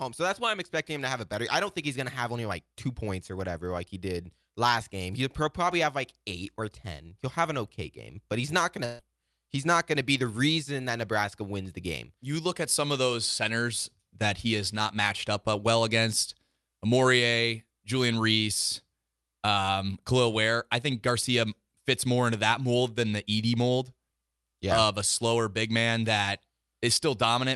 home. So that's why I'm expecting him to have a better. I don't think he's going to have only like two points or whatever like he did last game. He'll probably have like eight or 10. He'll have an okay game, but he's not going to. He's not going to be the reason that Nebraska wins the game. You look at some of those centers that he has not matched up uh, well against. Amorier, Julian Reese, um, Kel'el Ware. I think Garcia fits more into that mold than the Edey mold yeah. of a slower big man that is still dominant,